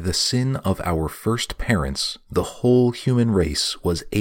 the sin of our first parents, the whole human race was